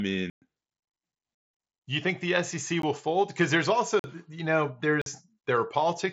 mean, you think the SEC will fold? Because there's also, you know, there's there are politics